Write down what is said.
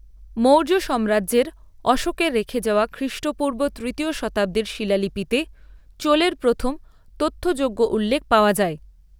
মৌর্য সাম্রাজ্যের অশোকের রেখে যাওয়া খ্রিষ্টপূর্ব তৃতীয় শতাব্দীর শিলালিপিতে চোলের প্রথম তথ্যযোগ্য উল্লেখ পাওয়া যায়।